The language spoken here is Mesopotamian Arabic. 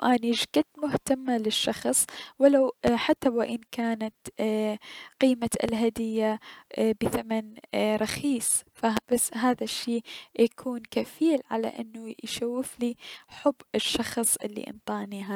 اني شكد مهتمة للشخص و حتى وان كانت قيمة الهدية بثمن اي- رخيص بس هذا الشي يكون كفيل انو يشوفني حب الشخص الي انطاني